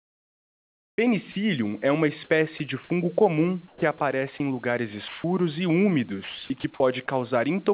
Penicillium é uma espécie de fungo comum que aparece em lugares escuros e úmidos e que pode causar